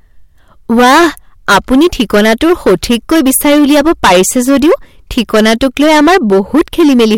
ৱাঃ! আপুনি ঠিকনাটোৰ সঠিককৈ বিচাৰি উলিয়াব পাৰিছে যদিও ঠিকনাটোকলৈ আমাৰ বহুত খেলি মেলি